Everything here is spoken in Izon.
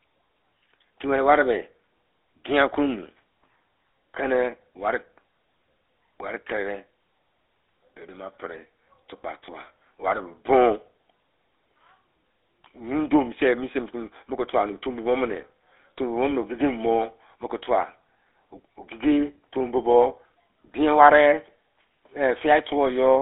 Timi weri, wari be dian koro mo. Wari keri erena pri. Wari be boun. Window mose, ogige toun bubou, binye-wari, fiyai-tuwoyo.